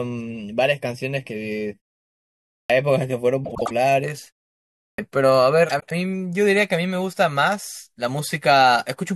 gustan varias canciones que la época que fueron populares, eh, pero a ver, a mí yo diría que a mí me gusta más la música, escucho